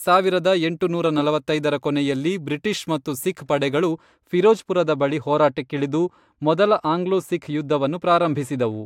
ಸಾವಿರದ ಎಂಟುನೂರ ನಲವತ್ತೈದರ ಕೊನೆಯಲ್ಲಿ, ಬ್ರಿಟಿಷ್ ಮತ್ತು ಸಿಖ್ ಪಡೆಗಳು ಫಿರೋಜ್ಪುರದ ಬಳಿ ಹೋರಾಟಕ್ಕಿಳಿದು, ಮೊದಲ ಆಂಗ್ಲೋ ಸಿಖ್ ಯುದ್ಧವನ್ನು ಪ್ರಾರಂಭಿಸಿದವು.